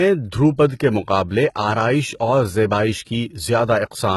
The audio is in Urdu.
میں دھروپد کے مقابلے آرائش اور زیبائش کی زیادہ اقسام